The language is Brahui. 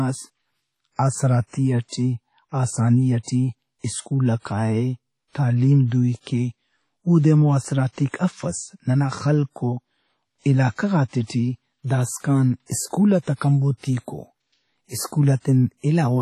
آسراتی ئٹے، آسانی ئٹے سکول آ کائہہ، تعلیم دوئی کے اودے ہمو آسراتیک افس۔ ننا خلق و علاقہ غات ئے ٹی داسکان سکولات آ کمبوتیک او۔ سکولات آن علاوہ